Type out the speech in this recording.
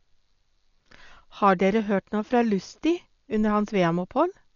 - Har dere hørt noe fra Lustü under hans VM-opphold?